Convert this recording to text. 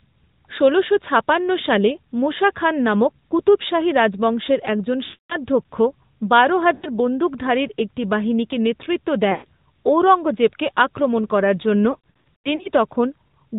ষোলোশো ছাপান্ন সালে মুসা খান নামক কুতুব শাহী রাজবংশের একজন সেনাধ্যক্ষ বারোহাজার বন্দুকধারীর একটি বাহিনীকে নেতৃত্ব দেন ঔরঙ্গজেবকে আক্রমণ করার জন্য যিনি তখন